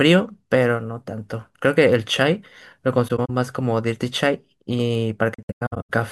frío, pero no tanto. Creo que el chai lo consumo más como dirty chai y para que tenga